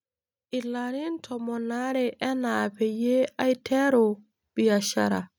ilarin tomon tata enaa peyie aiteru biashara